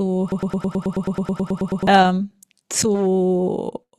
zu, ähm, zu